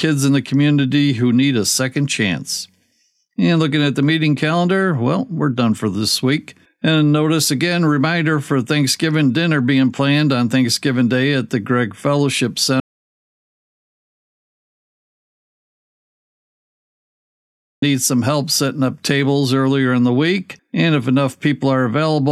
kids in the community who need a second chance. And looking at the meeting calendar, well, we're done for this week. And notice again, reminder for Thanksgiving dinner being planned on Thanksgiving Day at the Greg Fellowship Center need some help setting up tables earlier in the week. And if enough people are available,